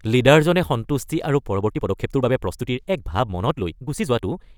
লিডাৰজনে সন্তুষ্টি আৰু পৰৱৰ্তী পদক্ষেপটোৰ পাবে প্ৰস্তুতিৰ এক ভাৱ মনত লৈ গুচি যোৱাটো